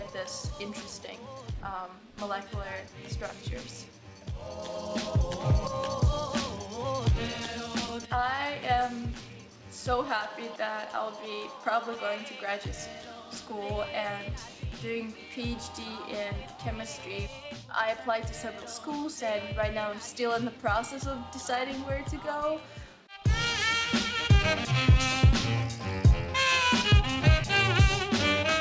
this interesting um, molecular structures. so happy that I'll be probably going to graduate school and doing PhD in chemistry. I applied to several schools and right now I'm still in the process of deciding where to go.